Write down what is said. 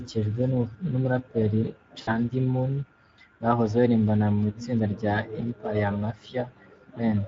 aherekejwe n’umuraperi Candy Moon bahoze baririmbana mu itsinda rya Emperial Mafia Land.